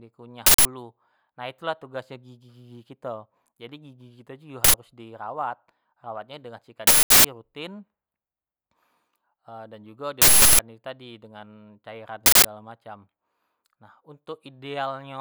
dikunyah dulu, nah itu lah tugas gigi-gigi kito, jadi gigi kito tu jugo harus di rawat, rawat nyo dengan sikat gigi rutin, dan jugo dibersihkan itu tadi dengan cairan segalo macam, nah untuk idealnyo